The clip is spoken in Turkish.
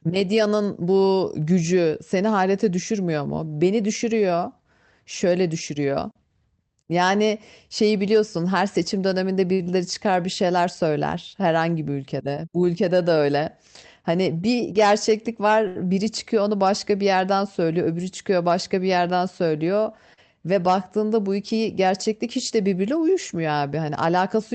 medyanın bu gücü seni hayrete düşürmüyor mu? Beni düşürüyor. Şöyle düşürüyor. Yani şeyi biliyorsun her seçim döneminde birileri çıkar bir şeyler söyler herhangi bir ülkede. Bu ülkede de öyle. Hani bir gerçeklik var, biri çıkıyor onu başka bir yerden söylüyor, öbürü çıkıyor başka bir yerden söylüyor. Ve baktığında bu iki gerçeklik hiç de birbiriyle uyuşmuyor abi. Hani alakası